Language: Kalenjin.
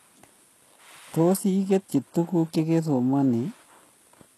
Tos igetyi tuguk chegesoman?